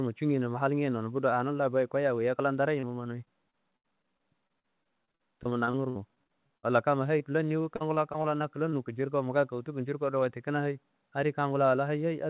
cungu ye nonumbu, halngu ye nonumbu do, anum la goyi koyiya woyiya kla ndaro yumu manuyi, tumu nankurmu walla kamma hayi fulan niyi wu kanngu la kanngu la na fulannin kunjurko muka kowutu kunjurko do wette kina heyi adi kanngu la a la heyi heyi